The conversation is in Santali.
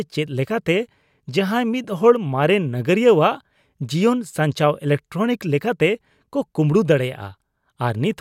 ᱪᱮᱫ ᱞᱮᱠᱟᱛᱮ ᱡᱟᱦᱟᱭ ᱢᱤᱫ ᱦᱚᱲ ᱢᱟᱨᱮᱱ ᱱᱟᱜᱟᱨᱤᱭᱟᱣᱟᱜ ᱡᱤᱭᱚᱱ ᱥᱟᱧᱪᱟᱣ ᱮᱞᱮᱠᱴᱨᱚᱱᱤᱠ ᱞᱮᱠᱟᱛᱮ ᱠᱚ ᱠᱩᱢᱲᱩ ᱫᱟᱲᱮᱭᱟᱜᱼᱟ ᱟᱨ ᱱᱤᱛᱦᱚ